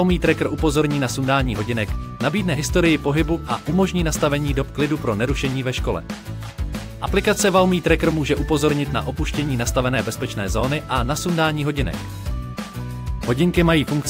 Xiaomi Tracker upozorní na sundání hodinek, nabídne historii pohybu a umožní nastavení dob klidu pro nerušení ve škole. Aplikace Valmi Tracker může upozornit na opuštění nastavené bezpečné zóny a na sundání hodinek. Hodinky mají funkci